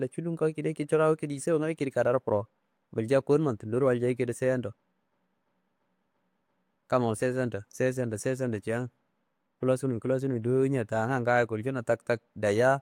culumdo ekediekedi coro ekedi yusawunga ekedi kadaro koro gulcia konumman tulloro walcia ekedo sendo, kammawa sesendo sesendo jaan kulasunidowo ña ta anga ngayo gulcuno taktako dayiya